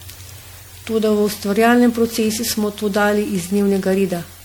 Toda v ustvarjalnem procesu smo to dali iz dnevnega reda.